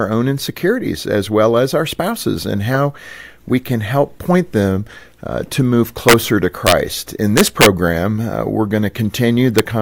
our own insecurities as well as our spouses and how we can help point them uh, to move closer to Christ. In this program, uh, we're going to continue the